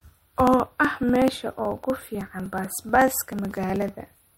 oo ah meesha ugu caansan basbaaska magaalada